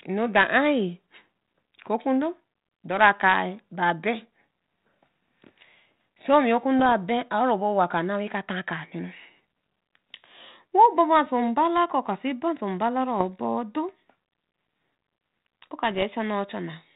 doan eh kokun do dora akai ye. bae ben so okundo wa ben. so orobo waka ra ka ton akai neru. so baban somo bala sai ban odo oka jen chana o chana.